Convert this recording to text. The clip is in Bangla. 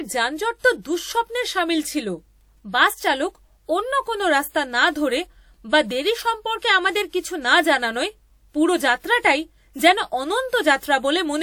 যানজট তো দুঃস্বপ্নের সামিল ছিল। বাস চালক অন্য কোনও রাস্তা না ধরে বা দেরি সম্পর্কে আমাদের কিছু না জানানোয় পুরো যাত্রাটাই যেন অনন্ত যাত্রা বলে মনে